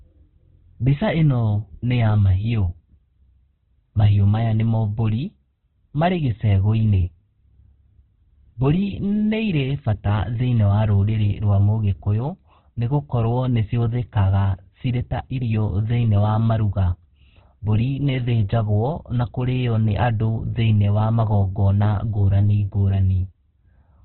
Mbica ĩno nĩ ya mahiũ, mahiũ maya nĩmo mbũri, marĩ gĩcegũ-inĩ. Mbũri nĩ irĩ bata thĩiniĩ wa rũrĩrĩ rwa Mũgĩkũyũ, nĩ gũkorwo nĩ cihũthĩkaga cirĩ ta irio thĩiniĩ wa maruga. Mbũri nĩ ĩthĩnjagwo na kũrĩo nĩ andũ thĩiniĩ wa magongona ngũrani ngũrani.